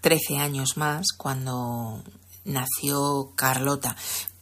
13 años más cuando nació Carlota.